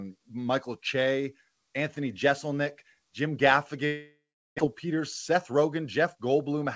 Michael Che, Anthony Jeselnik, Jim Gaffigan, Peters, Seth Rogen, Jeff Goldblum,